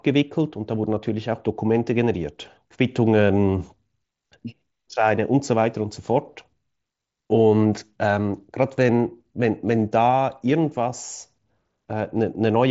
abgewickelt und da wurden natürlich auch Dokumente generiert, Quittungen, Scheine und so weiter und so fort. Und ähm, gerade wenn, wenn, wenn da irgendwas, eine äh, ne ne neue